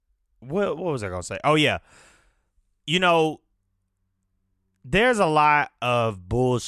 What what was I gonna say? Oh yeah, you know, there's a lot of